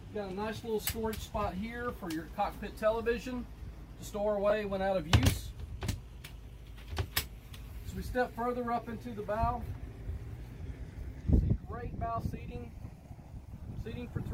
got a nice little storage spot here for your cockpit television store away went out of use. As we step further up into the bow, you see great bow seating. Seating for